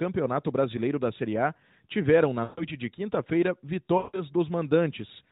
Campeonato Brasileiro da Série A tiveram, na noite de quinta-feira, vitórias dos mandantes.